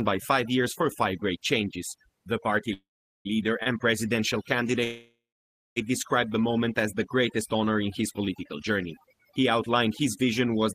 by five years for five great changes. The party leader and presidential candidate described the moment as the greatest honor in his political journey. He outlined his vision was